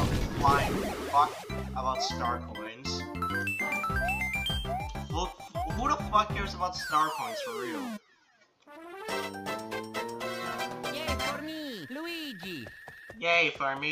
a flying fuck about star coins. Look, who the fuck cares about star coins for real? Yay for